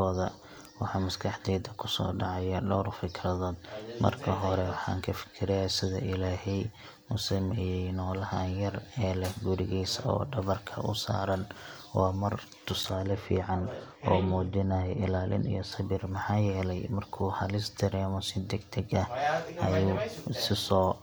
waxaa maskaxdayda ku soo dhacaya dhowr fikradood. Marka hore, waxaan ka fikirayaa sida Ilaahay u sameeyay noolahan yar ee leh gurigiisa oo dhabarka u saaran. Waa tusaale fiican oo muujinaya ilaalin iyo sabir, maxaa yeelay markuu halis dareemo, si degdeg ah ayuu isu soo